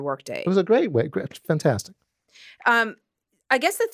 workday. It was a great way, great, fantastic. Um, I guess the